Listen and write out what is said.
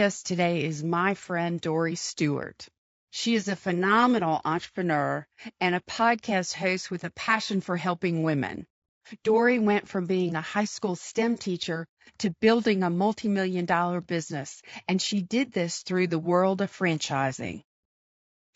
guest today is my friend Dori Stewart. She is a phenomenal entrepreneur and a podcast host with a passion for helping women. Dori went from being a high school STEM teacher to building a multi million dollar business, and she did this through the world of franchising.